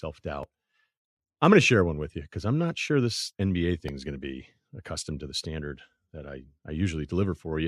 self doubt. I'm going to share one with you because I'm not sure this NBA thing is going to be accustomed to the standard that I, I usually deliver for you.